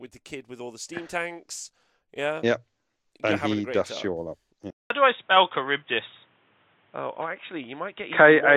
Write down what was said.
with the kid with all the steam tanks. Yeah. Yep. and he dusts time. you all up. Yeah. yeah. How do I spell Charybdis? Oh, oh actually, you might get K